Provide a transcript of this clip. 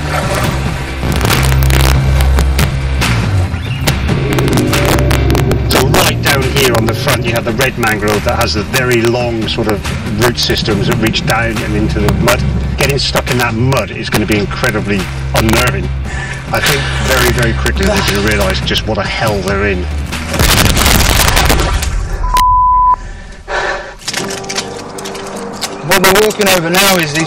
So right down here on the front, you have the red mangrove that has the very long sort of root systems that reach down and into the mud. Getting stuck in that mud is going to be incredibly unnerving. I think very, very quickly they're going to realise just what a hell they're in. What we're walking over now is this